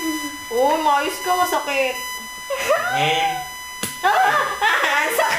Uy, maayos ka, masakit. Inhale. Ah, ang sakit.